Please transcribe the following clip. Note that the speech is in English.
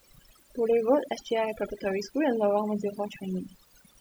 Poole Road S J I Preparatory School and Lorong one zero four Changi